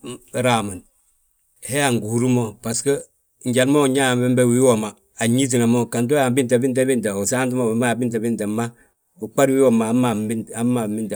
raamani hee hi angi húri mo basg, njali ma nñaam bembe wii woma, nñitina mo ganti uyaama, binte, binte, binte, usaantima mo. Uma yaa, binte mma uɓadu wi, uɓadi wii womma, hamma antinbe,